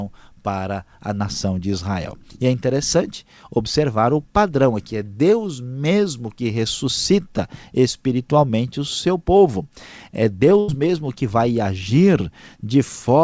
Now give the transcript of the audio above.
para a nação de Israel. E é interessante observar o padrão aqui: é Deus mesmo que ressuscita espiritualmente o seu povo, é Deus mesmo que vai agir de